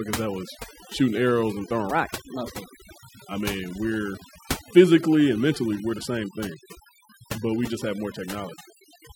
that was shooting arrows and throwing rocks mostly. I mean, we're physically and mentally we're the same thing, but we just have more technology.